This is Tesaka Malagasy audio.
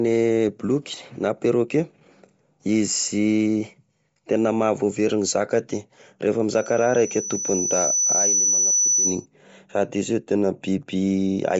anagnane boloky na perroquet, izy tena mahavoaveriny zaka ity! Rehefa mizaka raha raiky e tompony da hainy e magnapody an'igny, sady izy io tena biby, hay